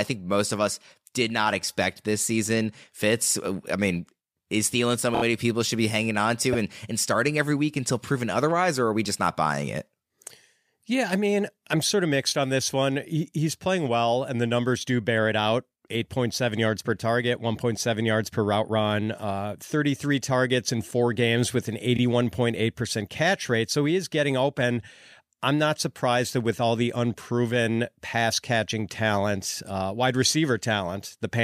think most of us did not expect this season. Fitz, I mean, is Thielen somebody people should be hanging on to and, and starting every week until proven otherwise, or are we just not buying it? Yeah, I mean, I'm sort of mixed on this one. He, he's playing well, and the numbers do bear it out. 8.7 yards per target, 1.7 yards per route run, uh, 33 targets in four games with an 81.8% catch rate. So he is getting open. I'm not surprised that with all the unproven pass catching talent, uh, wide receiver talent the